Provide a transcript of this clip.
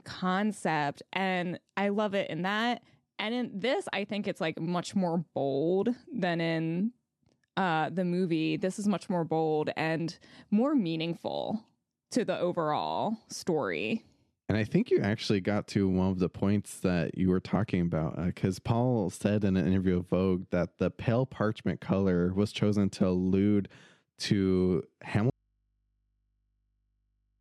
concept, and I love it in that. And in this, I think it's like much more bold than in uh, the movie. This is much more bold and more meaningful to the overall story. And I think you actually got to one of the points that you were talking about because uh, Paul said in an interview with Vogue that the pale parchment color was chosen to allude to Hamilton's